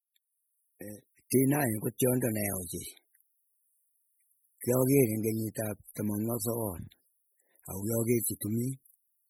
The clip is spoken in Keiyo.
Tnine ko tiondo neya ochei, kiager ing kenyitap tamanwagik sogol. agokiakerchi timin.